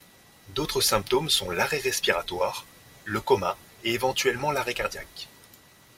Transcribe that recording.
D'autres symptômes sont l'arrêt respiratoire, le coma et éventuellement l'arrêt cardiaque.